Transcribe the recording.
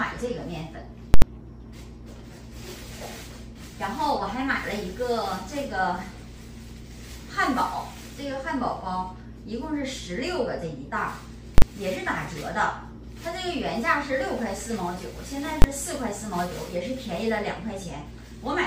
买这个面粉，然后我还买了一个这个汉堡，这个汉堡包一共是十六个这一袋，也是打折的。它这个原价是六块四毛九，现在是四块四毛九，也是便宜了两块钱。我买